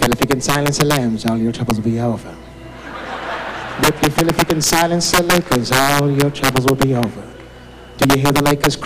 feel if you can silence the Lambs, all your troubles will be over. Rip, you feel if you can silence the Lakers, all your troubles will be over. Do you hear the Lakers